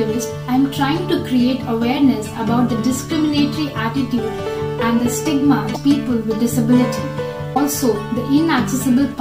I am trying to create awareness about the discriminatory attitude and the stigma people with disability, also the inaccessible